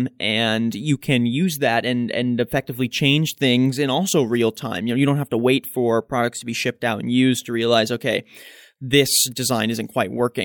And you can use that and and effectively change things in also real time. You know, you don't have to wait for products to be shipped out and used to realize, okay, this design isn't quite working.